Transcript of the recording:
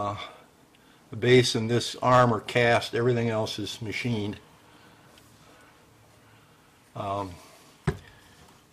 the base and this arm are cast, everything else is machined. Um,